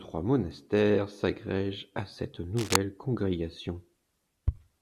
monastères s’agrégèrent à cette nouvelle congrégation.